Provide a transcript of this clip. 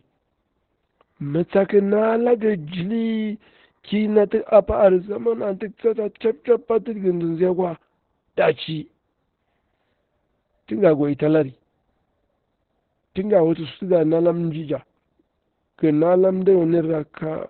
mi tsak nalangi jili kiy nati apa azaman anti ngi tsata chap chap pa anti ngi nzikwa bwanga daci, tin nga gwadita alari. Tin nga wuti sutu nga nala ryicha ganala mdigini rakka,